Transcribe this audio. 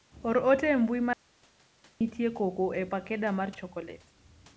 or ot e mbui mar nitie koko e pakeda mar chokolet